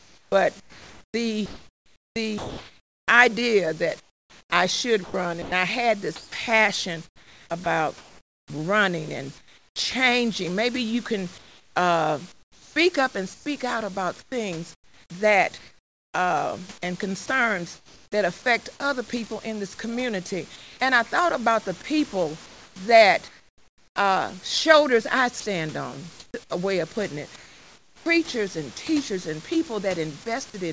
But the, the idea that I should run, and I had this passion about running and changing. Maybe you can uh, speak up and speak out about things that uh, and concerns that affect other people in this community. And I thought about the people that uh, shoulders I stand on, a way of putting it, preachers and teachers and people that invested